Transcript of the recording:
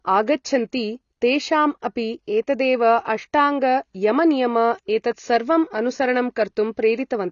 आगच्छन्ति तेषाम् अपि एतदेव अष्टाङ्ग यम नियम एतत् सर्वं अनुसरणं कर्तुं प्रेरितवन्तः